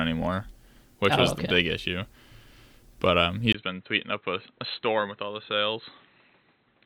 anymore, which oh, was okay. the big issue. But um, he's been tweeting up a, a storm with all the sales.